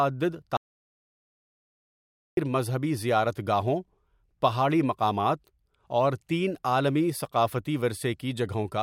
متعدد مذہبی زیارت گاہوں، پہاڑی مقامات، اور تین عالمی ثقافتی ورثے کی جگہوں کا